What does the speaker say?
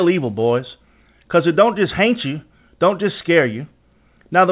evil, boys. 'Cause it don't just haint you, don't just scare you. Now, the